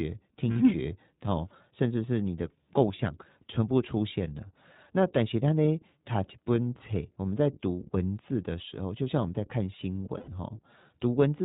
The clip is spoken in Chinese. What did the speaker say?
觉、听觉，哦，甚至是你的。构象全部出现了。那但是呢，它本我们在读文字的时候，就像我们在看新闻哈，读文字